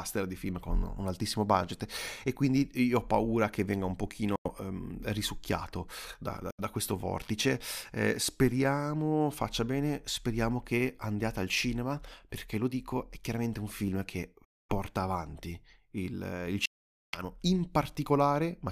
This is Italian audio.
di film con un altissimo budget e quindi io ho paura che venga un pochino ehm, risucchiato da, da, da, questo vortice. Eh, speriamo faccia bene, speriamo che andiate al cinema perché lo dico è chiaramente un film che porta avanti il, il, in particolare, ma